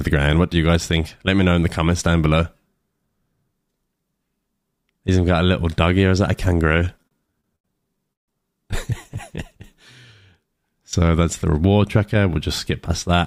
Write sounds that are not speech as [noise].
the ground. What do you guys think? Let me know in the comments down below. He's even got a little doggy, or is that a kangaroo? [laughs] so that's the reward tracker. We'll just skip past that.